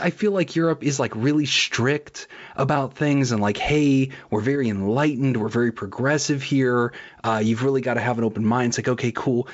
I feel like Europe is like really strict about things and like, hey, we're very enlightened, we're very progressive here. Uh, you've really got to have an open mind. It's like, okay, cool.